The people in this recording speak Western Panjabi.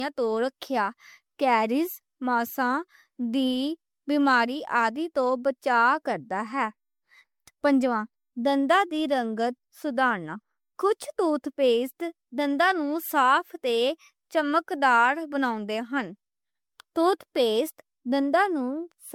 مسّاں دی بیماریاں تھی۔ دنداں دی رنگت۔ سستے تے مختلف طرح بنّیاں تے ہن۔ ٹوتھ پیسٹ برانڈاں